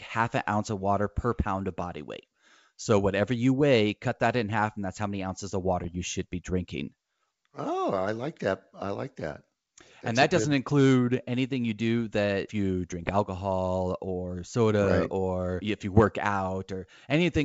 half an ounce of water per pound of body weight so whatever you weigh cut that in half and that's how many ounces of water you should be drinking oh i like that i like that that's and that doesn't good... include anything you do that if you drink alcohol or soda right. or if you work out or anything